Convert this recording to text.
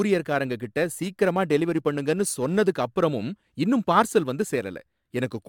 கூரியர்காரங்க கிட்ட சீக்கிரமா டெலிவெரி பண்ணுங்கனு சொன்னதுக்கு அப்பறமும் இன்னும் பார்சல் வந்து சேரல, எனக்கு